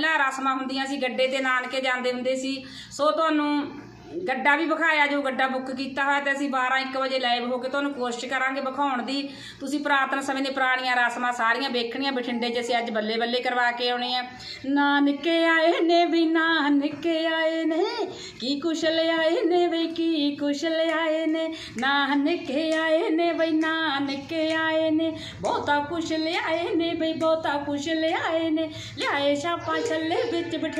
ਪਹਿਲਾਂ ਰਸਮਾਂ ਹੁੰਦੀਆਂ ਸੀ ਗੱਡੇ ਤੇ ਨਾਨਕੇ ਜਾਂਦੇ ਹੁੰਦੇ ਸੀ ਸੋ ਤੁਹਾਨੂੰ ਗੱਡਾ ਵੀ ਵਿਖਾਇਆ ਜੋ ਗੱਡਾ ਬੁੱਕ ਕੀਤਾ ਹੋਇਆ ਤੇ ਅਸੀਂ 12 1 ਵਜੇ ਲਾਈਵ ਹੋ ਕੇ ਤੁਹਾਨੂੰ ਕੋਸ਼ਿਸ਼ ਕਰਾਂਗੇ ਵਿਖਾਉਣ ਦੀ ਤੁਸੀਂ ਪ੍ਰਾਤਨ ਸਮੇਂ ਦੇ ਪ੍ਰਾਣੀਆਂ ਰਸਮਾਂ ਸਾਰੀਆਂ ਵੇਖਣੀਆਂ ਬਠਿੰਡੇ 'ਚ ਅਸੀਂ ਅੱਜ ਬੱਲੇ ਬੱਲੇ ਕਰਵਾ ਕੇ ਆਉਣੇ ਆ ਨਾਨਕੇ ਆਏ ਨੇ ਵੀ ਨਾਨ ਕੀ ਕੁਸ਼ਲ ਆਏ ਨੇ ਵੇ ਕੀ ਕੁਸ਼ਲ ਆਏ ਨੇ ਨਾਨਕੇ ਆਏ ਨੇ ਵੇ ਨਾਨਕੇ ਆਏ ਨੇ ਬਹੁਤਾ ਕੁਸ਼ਲ ਆਏ ਨੇ ਵੇ ਬਹੁਤਾ ਕੁਸ਼ਲ ਆਏ ਨੇ ਲਿਆਏ ਸ਼ਾਪਾ ਛੱਲੇ ਵਿੱਚ